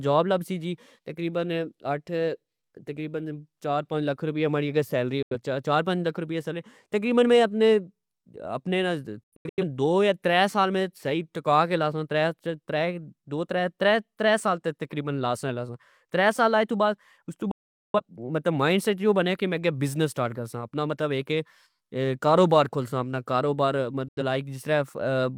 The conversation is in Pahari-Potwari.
جاب لبسی جی تقریبن اٹھ تقریبن چار پنج لکھ رپیا ماڑی اگر سیلری وہہ چار پنج لکھ ما ڑی سیلری وہہ تقریبن میں اپنے دو یا ترہ سال میں سہی ٹکا کے لاسا. دو ترہ ,ترہ سال تقریبن لاسا ای لاساں ترہ سال لائی تو بعد ,استو بعد مطلب مائنڈ سیٹ اے بنیا کہ میں اپنا بزنس سٹارٹ کرسا اپنا مطلب کہ کاروبار کھولسا مطلب لائک